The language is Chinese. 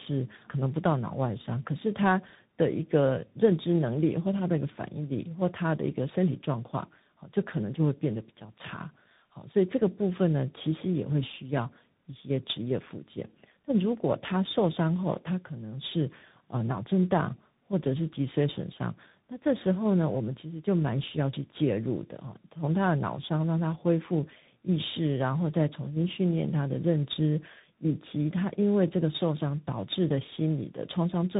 是可能不到脑外伤，可是他的一个认知能力或他的一个反应力或他的一个身体状况好，就可能就会变得比较差好，所以这个部分呢，其实也会需要。一些职业附件，那如果他受伤后，他可能是呃脑震荡或者是脊髓损伤，那这时候呢，我们其实就蛮需要去介入的哈，从他的脑伤让他恢复意识，然后再重新训练他的认知，以及他因为这个受伤导致的心理的创伤症